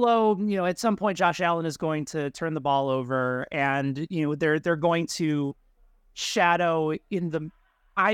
Buffalo, you know, at some point Josh Allen is going to turn the ball over and, you know, they're they're going to shadow in the I